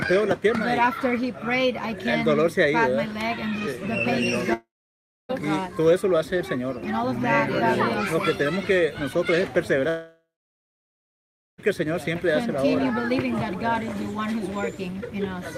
golpeo la pierna. But after he prayed, I can el dolor se ha ido. My ¿eh? leg and the, the pain is gone. Dios. Y todo eso lo hace el Señor. And all of Lo que tenemos que nosotros es perseverar que el Señor siempre hace la obra. Continue